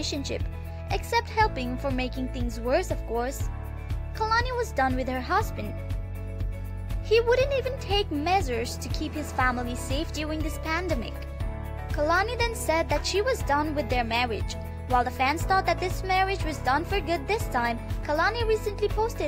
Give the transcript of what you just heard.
relationship, except helping for making things worse of course. Kalani was done with her husband. He wouldn't even take measures to keep his family safe during this pandemic. Kalani then said that she was done with their marriage while the fans thought that this marriage was done for good this time, Kalani recently posted